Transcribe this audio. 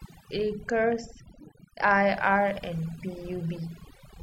Acres I R and P U B